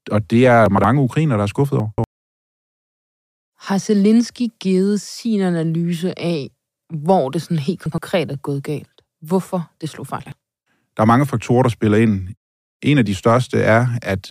og det er der mange ukrainer, der er skuffet over. Har Zelensky givet sin analyse af, hvor det sådan helt konkret er gået galt? Hvorfor det slog fejl? Der er mange faktorer, der spiller ind. En af de største er, at